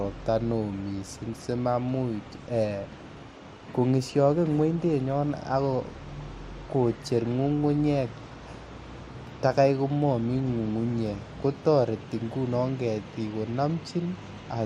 robta nee oo missing' si maimuch kong'isioken ng'uendunyon ak kocher ng'ung'unyek tagai komomi ng'ung'unyek kotoreti ngunon ketik konomchi